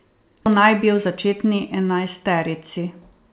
naj bi v začetni enajsterici.